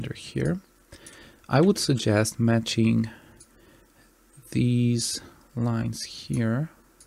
here, I would suggest matching these lines here